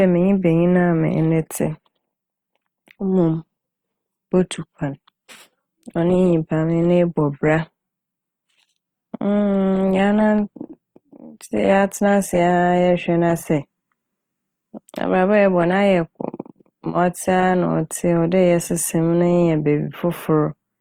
menye banyin a menye me tse mom botu kwan. Ɔno nye nyimpa a menye no robɔ bra Yɛanant- yɛatsena ase aa na yɛhwɛ na sɛ abrabɔ a yɛrobɔ no ayɛ ma ɔtse a na ɔtse, ɔwɔ dɛ yɛsesa m' na yenya beebi fofor